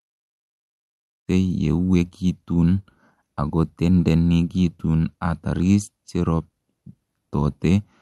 koyooksei yeuwekitun akotendenekitun arteries cherobtote